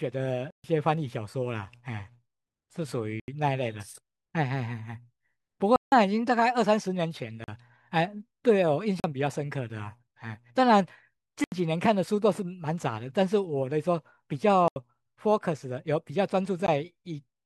学的些翻译小说啦，哎，是属于那一类的。哎哎哎哎不过那已经大概二三十年前了，哎，对我印象比较深刻的啊，哎，当然近几年看的书都是蛮杂的，但是我来说比较 focus 的，有比较专注在一